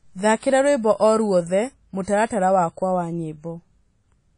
thaakĩra rwĩmbo orwothe mũtaratara wakwa wa nyĩmbo